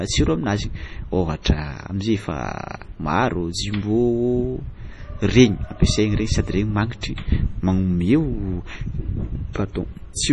na tsiro aminazy ôhatra, amzio fa maro jumbo regny ampiasaigny sady regny mangitry magnome o pardon,